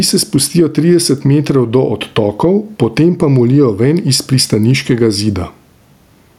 se spustijo trideset metrov do odtokov, potem pa molijo ven iz pristaniškega zida.